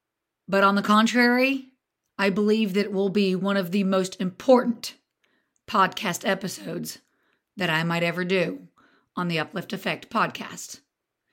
But on the contrary, I believe that it will be one of the most important podcast episodes that I might ever do on the Uplift Effect podcast.